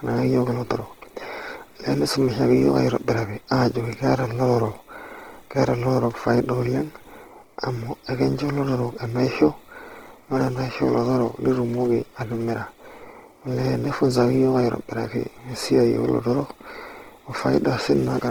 naayau ilotorok nifundishai iyiook aitobiraki aajo keeta ilotorok faida oleng' amu ekeyiu ilotorok enaisho, ore enasiho o lotorok naa itumoki atimira neeku kifundishaki iyiook aitobiraki esiai oo lotorok o faida sii nagira